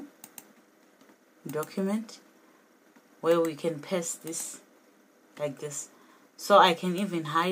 document where we can paste this like this so I can even